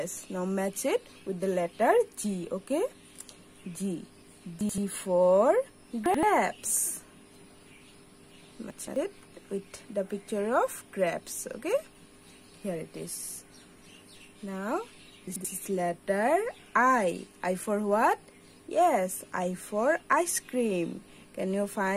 Now match it with the letter G, okay? G. G for grapes. Match it with the picture of grapes, okay? Here it is. Now, this is letter I. I for what? Yes, I for ice cream. Can you find